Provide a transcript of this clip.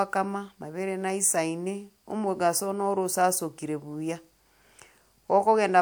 ngwakama mabere naisaine, omogaso noro osasokire buya, gokogenda